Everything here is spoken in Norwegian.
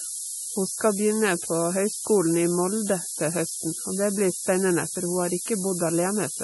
Hun skal begynne på høyskolen i Molde til høsten, og det blir spennende, for hun har ikke bodd alene før.